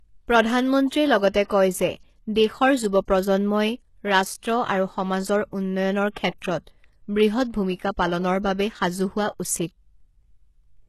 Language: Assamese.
প্ৰধানমন্ত্ৰীয়ে লগতে কয় যে দেশৰ যুৱপ্ৰজন্মই ৰাষ্ট্ৰ আৰু সমাজৰ উন্নয়নৰ ক্ষেত্ৰত বৃহৎ ভূমিকা পালনৰ বাবে সাজূ হোৱা উচিৎ।